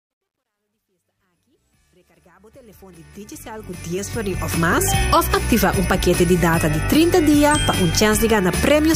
é temporada de fiesta aqui, recargabo telefone de digital com 10 forinhos of más, ou activa um paquete de data de 30 dias para um chance de ganhar prêmio